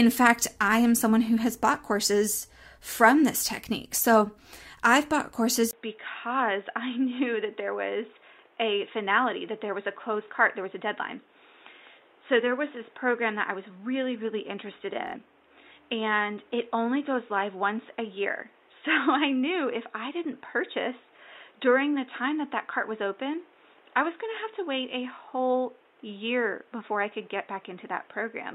fact, I am someone who has bought courses from this technique. So I've bought courses because I knew that there was a finality, that there was a closed cart, there was a deadline. So there was this program that I was really, really interested in, and it only goes live once a year. So I knew if I didn't purchase during the time that that cart was open, I was going to have to wait a whole year before I could get back into that program,